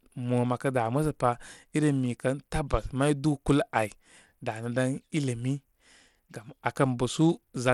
mo mə kə da musə pa, iren mikə ən tabas, may dú kulə áy danədan ilimi gam akə bəsu